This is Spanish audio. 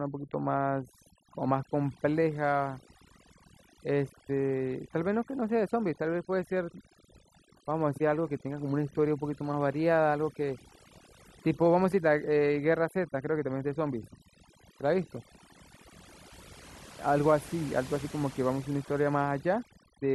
un poquito más, como más compleja, este, tal vez no que no sea de zombies, tal vez puede ser, vamos a decir, algo que tenga como una historia un poquito más variada, algo que, tipo, vamos a decir, la eh, Guerra Z, creo que también es de zombies. ¿La has visto? Algo así, algo así como que vamos a una historia más allá